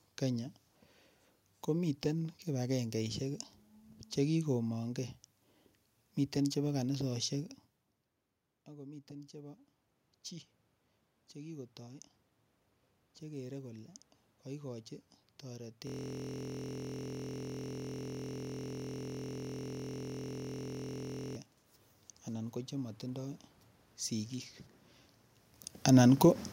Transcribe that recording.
Kenya komiten kipagengeisiek chekikomongei, miten chebo kanisosiek ii, ak komiten chebo chi chekikotoi chekere kole koikochi toretet anan ko chemotindoi sikik. Anan ko